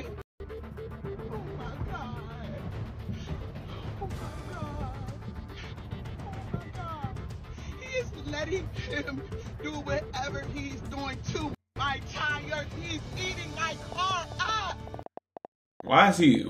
my god. Oh my god. Oh my god. He is letting him do whatever he's doing to my tires. He's eating my car. Why is he